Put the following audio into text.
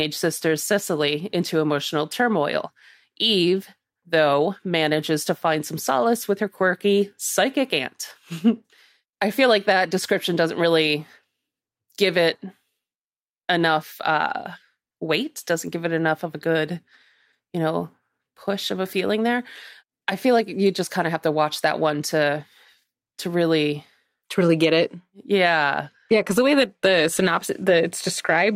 sister, Cecily, into emotional turmoil. Eve, though, manages to find some solace with her quirky psychic aunt. I feel like that description doesn't really give it enough uh, weight, doesn't give it enough of a good, you know, push of a feeling there. I feel like you just kind of have to watch that one to to really to really get it. Yeah. Yeah, cuz the way that the synopsis that it's described